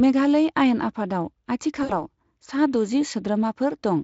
मेघालय आयेन आफादाव आथिखालाव सा द'जि सोद्रोमाफोर दं।